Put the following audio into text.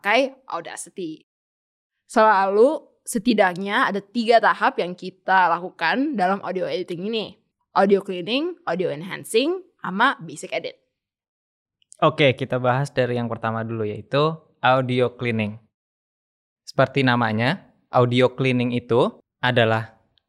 pakai Audacity. Selalu setidaknya ada tiga tahap yang kita lakukan dalam audio editing ini. Audio cleaning, audio enhancing, sama basic edit. Oke, kita bahas dari yang pertama dulu yaitu audio cleaning. Seperti namanya, audio cleaning itu adalah